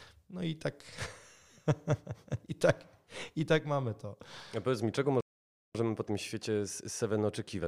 No i tak, i tak i tak mamy to. A powiedz mi, czego możemy po tym świecie z Seven oczekiwać?